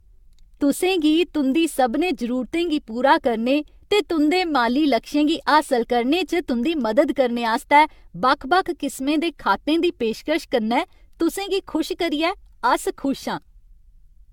तुसें गी तुं'दी सभनें जरूरतें गी पूरा करने ते तुं'दे माली लक्षें गी हासल करने च तुं'दी मदद करने आस्तै बक्ख बक्ख किसमें दे खातें दी पेशकश कन्नै तुसें गी खुश करियै अस खुश आं।